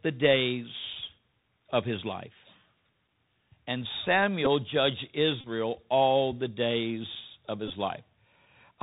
the days of his life. And Samuel judged Israel all the days of his life.